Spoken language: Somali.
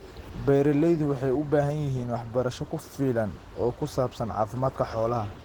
Beeralaydu waxay u baahan yihiin waxbarasho ku filan oo ku saabsan caafimaadka xoolaha.